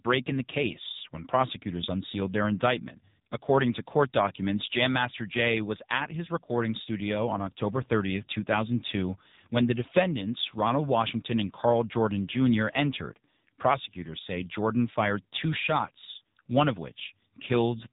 break in the case when prosecutors unsealed their indictment. According to court documents, Jam Master Jay was at his recording studio on October 30th, 2002, when the defendants, Ronald Washington and Karl Jordan Jr., entered. Prosecutors say Jordan fired two shots, one of which killed